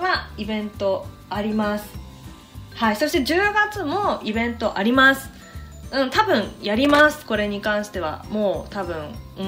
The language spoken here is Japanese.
はイベントありますはいそして10月もイベントありますうん多分やりますこれに関してはもう多分う